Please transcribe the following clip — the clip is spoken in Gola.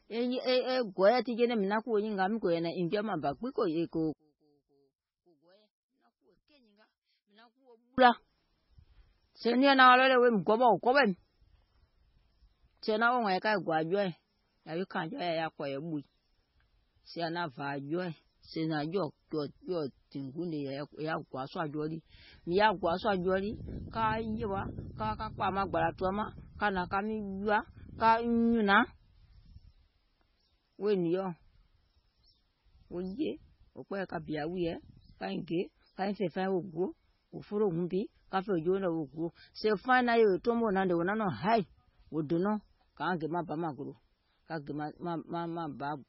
e gɔ̀ɔ̀yɛɛ̀ tiŋ jeiŋ niŋ mìŋ naŋ kùwò nyìnga, miŋ gò nyɛ̀nɛŋ enjoyement bȧ gbiŋ kò gɔɔyɛ, wèè keì nyìnga, mìŋ naŋ kùwò ɓùla, sèè wo nìeɔ̀ wa ready woim gɔɓɔ̀ wò gɔɓɔ̀ìm, sèè wò naŋ woò wȧȧŋ e ka gòȧ jɔɔɛ̀, yȧwi kȧȧjɔa nyȧŋ yaȧ kɔ̀ɔ̀yɛ̀ ɓùi, sèè ȧŋ naŋ vȧȧì jɔɔɛ̀, sèè mȧȧŋ jɔ̀ɔ̀ tììŋ guùŋ ne è yaȧ gòȧ sùȧ jɔɔ lii, è yaȧ gòȧ sùȧ jɔɔ lii, kaa yèwà ka ka kpȧȧ maŋ gbȧlȧ tùwa mȧŋ, ka hnȧŋ ka miŋ jùȧ, ka nyùnȧŋ wèè nìeɔ̀, wo jè, wò kpɛɛyɛ̀ ka bìȧ wùìyèɛ kaiŋ gè kaiŋ fè faiŋ wo guò, wò folo wuŋ bi ka fè jeuŋ nɛ̀ wo guò, sèè faiŋ naŋ yèwè toomo naŋ hnè wò naŋ nɔŋ haì, wò dè nɔŋ kȧuŋ gè ba mȧŋ gòlò, ka gè maŋ ba